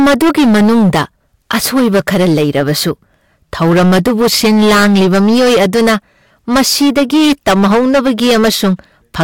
ꯑꯗꯨꯒꯤ ꯃꯅꯨꯡꯗ ꯑꯁꯣꯏꯕ ꯈꯔ ꯂꯩꯔꯕꯁꯨ, ꯊꯧꯔꯝ ꯑꯗꯨꯕꯨ ꯁꯤꯟ ꯂꯥꯡꯂꯤꯕ ꯃꯤꯑꯣꯏ ꯑꯗꯨꯅ ꯃꯁꯤꯗꯒꯤ ꯇꯝꯍꯧꯅꯕꯒꯤ ꯑꯃꯁꯨꯡ